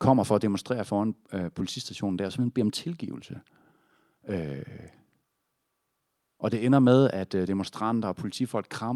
kommer for at demonstrere foran øh, politistationen der, og simpelthen beder om tilgivelse. Øh, og det ender med, at øh, demonstranter og politifolk krammer